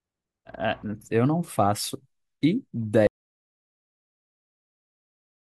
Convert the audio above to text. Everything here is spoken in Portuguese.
É, eu não faço ideia.